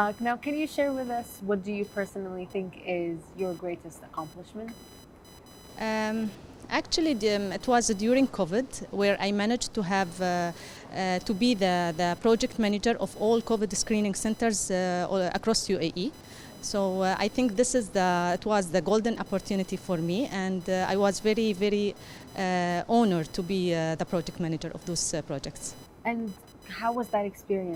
now, can you share with us what do you personally think is your greatest accomplishment? Um, Actually, um, it was during COVID where I managed to have uh, uh, to be the, the project manager of all COVID screening centers uh, across UAE. So uh, I think this is the it was the golden opportunity for me, and uh, I was very very uh, honored to be the project manager of those projects. And how was that experience?